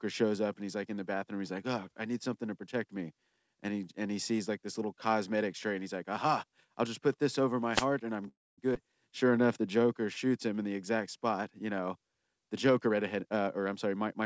shows up and he's like in the bathroom. He's like, "Oh, I need something to protect me." and he and he sees like this little cosmetic tray and he's like, aha, I'll just put this over my heart and I'm good. Sure enough, the Joker shoots him in the exact spot. You know, the Joker read ahead, uh, or I'm sorry, My-